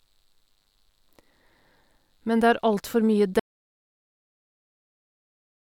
Men det er alt for mye pompøst